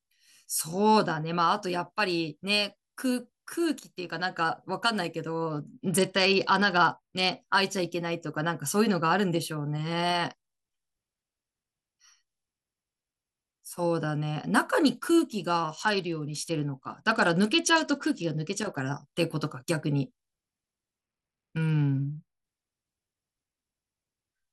そうだね。まあ、あとやっぱりね、空、空気っていうかなんかわかんないけど、絶対穴がね、開いちゃいけないとかなんかそういうのがあるんでしょうね。そうだね。中に空気が入るようにしてるのか。だから抜けちゃうと空気が抜けちゃうからってことか、逆に。うん。